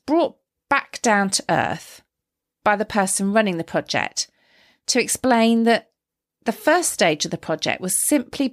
brought down to earth by the person running the project to explain that the first stage of the project was simply